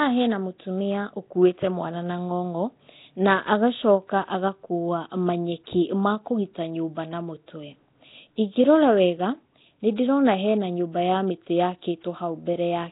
Haha hena mũtumia ũkuĩte mwana na ng'ong'o, na agacoka agakua manyeki ma kũgita nyũmba na mũtwe. Ingĩrora wega nĩndĩrona hena nyũmba ya mĩtĩ yakĩtwo hau mbere